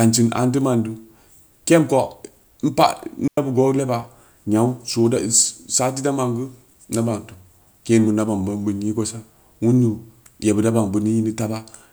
kan cin a inteu man deu keem kou in pa inda beu go leebah nyau so dau si sati da man geu in da ba'antu keen beu dan baan-baan beun ii gosa wundu yebureu idan baan beu neu ini taba